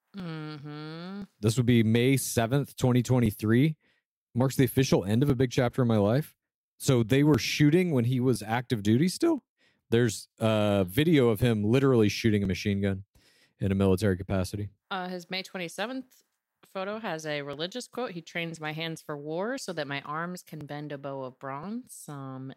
Mm-hmm. This would be May 7th, 2023. Marks the official end of a big chapter in my life. So they were shooting when he was active duty still. There's a video of him literally shooting a machine gun in a military capacity. Uh, his May 27th photo has a religious quote He trains my hands for war so that my arms can bend a bow of bronze. Um,